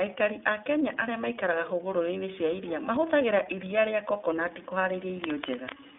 Andũ a Kenya arĩa maikaraga hũgũrũrũ-inĩ cia iria mahũthagĩra iria rĩa coconut kũhaarĩria irio njega.